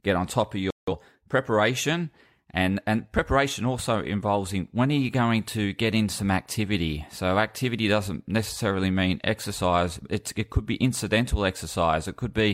Get on top of your preparation. And, and preparation also involves in when are you going to get in some activity? So activity doesn't necessarily mean exercise. It's, it could be incidental exercise. It could be,